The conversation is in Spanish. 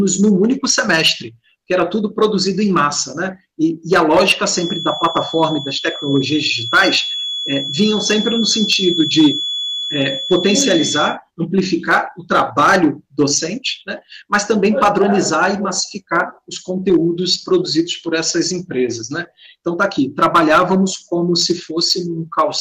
num único semestre, que era tudo produzido em massa, né? E, e a lógica sempre da plataforma e das tecnologias digitais é, vinham sempre no sentido de é, potencializar, amplificar o trabalho docente, né? mas também padronizar e massificar os conteúdos produzidos por essas empresas. Né? Então, está aqui, trabalhávamos como se fosse um call